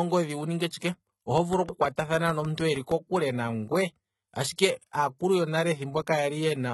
ongodhi, oho vulu oku kwatathana nomuntu eli kokule nangweye, ashike aakulu yonale sho kayali yena